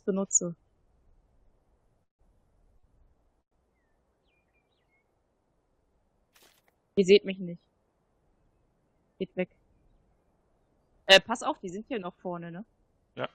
benutze. Ihr seht mich nicht. Geht weg. Äh, pass auf, die sind hier noch vorne, ne? Ja.